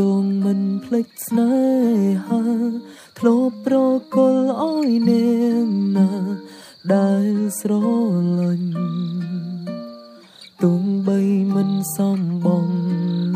ដងមិនភ្លេចស្នេហាធ្លាប់ប្រកល់ឲ្យនាងណាដែលស្រលាញ់ទុំបីមិនសំបង